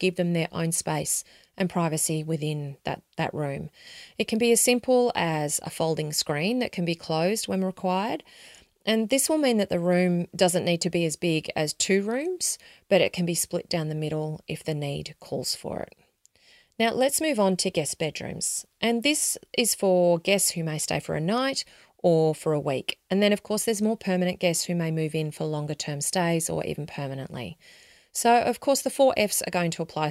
give them their own space and privacy within that, that room. It can be as simple as a folding screen that can be closed when required and this will mean that the room doesn't need to be as big as two rooms, but it can be split down the middle if the need calls for it. Now let's move on to guest bedrooms. And this is for guests who may stay for a night or for a week. And then, of course, there's more permanent guests who may move in for longer term stays or even permanently. So, of course, the four F's are going to apply